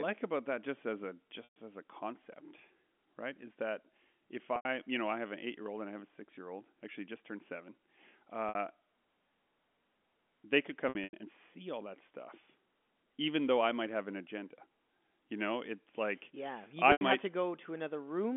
like about that, just as a just as a concept, right, is that if I, you know, I have an eight year old and I have a six year old, actually just turned seven, uh, they could come in and see all that stuff, even though I might have an agenda. You know, it's like yeah, you I might, have to go to another room